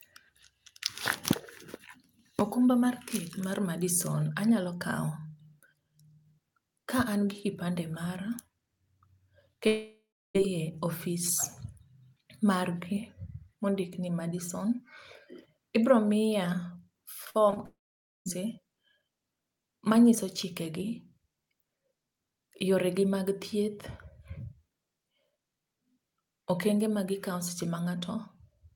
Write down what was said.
okumba mar thieth mar Madison anyalo kawo ka an gi kipande mara, kendo dhi e ofis margi mondik ni Madison, ibiro miya form otese manyiso chikegi, yoregi mag thieth, okenge magikawo seche mang'ato